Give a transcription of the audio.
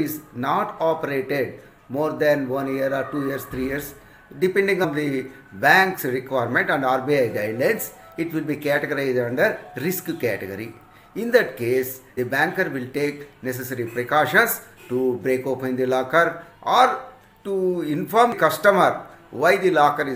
is not operated more than one year or two years, three years, depending the bank's requirement and RBI guidelines, it will be categorized under risk category. In that case, the banker will take necessary precautions to break open the locker or to inform customer why the locker